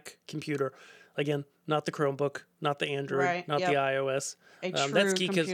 computer, again, not the Chromebook, not the Android, right, not yep. the iOS. A um, true that's key computer